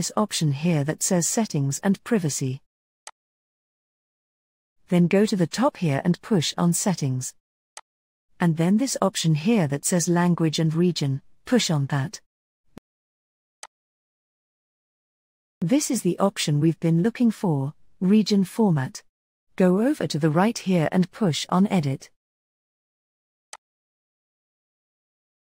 this option here that says Settings and Privacy. Then go to the top here and push on Settings. And then this option here that says Language and Region, push on that. This is the option we've been looking for, region format. Go over to the right here and push on edit.